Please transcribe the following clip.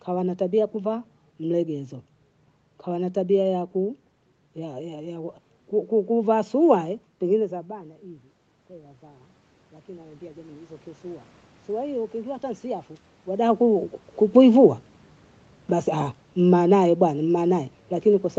Kawa na tabia ya kuvaa mlegezo, kawa na tabia ya kuvaa suruae pengine zabana hivi ko lavaa lakini nawaambia jameni hizo kesiuwa suruali ukiingiwa nta nsiafu wada kuivua, basi maanae bana lakini